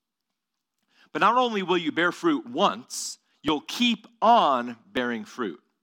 But not only will you bear fruit once, you'll keep on bearing fruit.